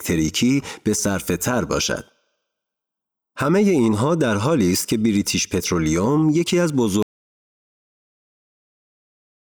الکتریکی به صرفه تر باشد. همه اینها در حالی است که بریتیش پترولیوم یکی از بزرگترین